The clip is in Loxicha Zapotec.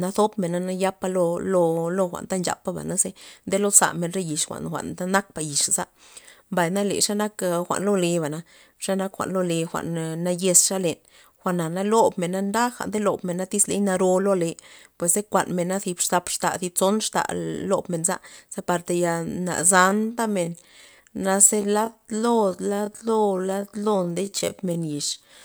Na zopmena na yapa lo- lo- lo jwa'n ta nchapa ze na ndeloza men re yix jwa'n- jwa'n nakpa yixa za, mbay na le xa nak jwa'n ta nak lo lebana xe jwa'n ta nak lo le na naxez xa len, jwa'na lobmena taja nde lobmena tyz naro lo le pues ze kuanmena lo zi zap exta tson exta tson esta lob menza ze par tayal na zantamen, naze lad lo lad lo nde chepmen yix